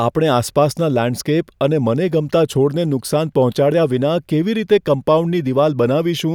આપણે આસપાસના લેન્ડસ્કેપ અને મને ગમતા છોડને નુકસાન પહોંચાડ્યા વિના કેવી રીતે કમ્પાઉન્ડની દિવાલ બનાવીશું